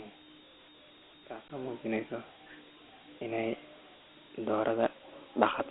Taasoo muujinayso inay doorada dhakhaato